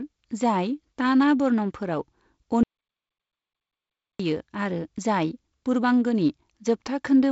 जाय ताना वर्णमफोराव फैयो आरो जाय पूर्वांगनि जोबथा खोन्दो